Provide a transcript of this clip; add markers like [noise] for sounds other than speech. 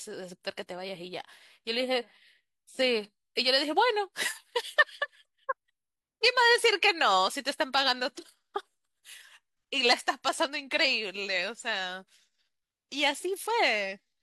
ace- aceptar que te vayas y ya. Yo le dije, sí. Y yo le dije, bueno, [laughs] ¿cómo vas a decir que no, si te están pagando tú y la estás pasando increíble, o sea. Y así fue.